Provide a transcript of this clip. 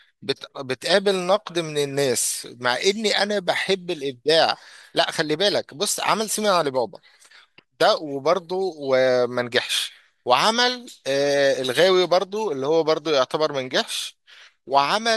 بت... بتقابل نقد من الناس مع اني انا بحب الابداع لا خلي بالك بص عمل سيمي علي بابا ده وبرضه وما نجحش وعمل آه الغاوي برضه اللي هو برضه يعتبر ما نجحش وعمل